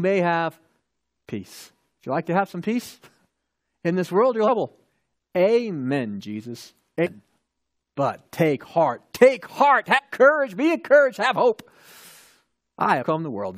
may have peace you like to have some peace? In this world, you'll trouble. Amen, Jesus. Amen. But take heart, take heart, have courage, be encouraged, have hope. I have overcome the world.